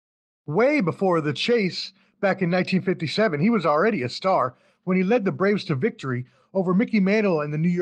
Way before the chase back in 1957, he was already a star when he led the Braves to victory over Mickey Mantle and the New